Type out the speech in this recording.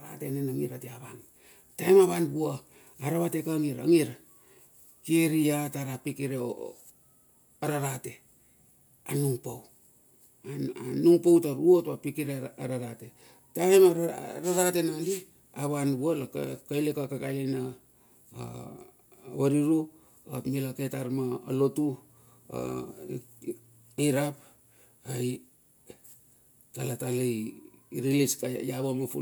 ararate nina ngir atia vang. Ataem avan vua aravate ka angir, angir, kir ia tara pikire ararate, anung pau. Anung pau tar uot va pikire ararate, taem ararate nandi avan vua la kaile ka kakailai ma variru ap mila ke tar ma lotu irap, ai talatala i rilis ka ia vua ma